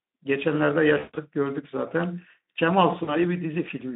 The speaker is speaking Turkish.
geçenlerde yaşadık gördük zaten. Kemal Sunay'ı bir dizi filminde